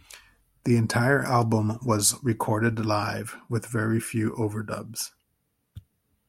The entire album was recorded live with very few overdubs.